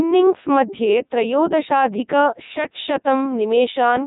innings मध्ये त्रयोदशाधिक षट्शतं निमेषान्